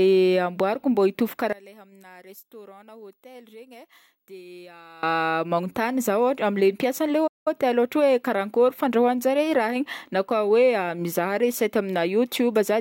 le amboariko leha amina restaurant na hotely regny, de magnotany za ôhatra amle mpiasan'ny le hotel, ôhatra hoe karankôry fandrahoanjare i raha igny, na koa hoe mizaha resety azmina youtube za